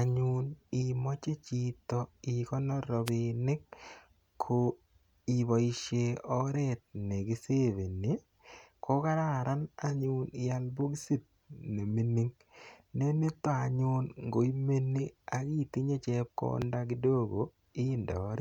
anyun imache chito ikonor rapinik ko ipoishe oret ne kiseveni ko kararan anyun ial pokosit ne mining'. Ne nita anyun ngo imeni itinye chepkonda kidogo inde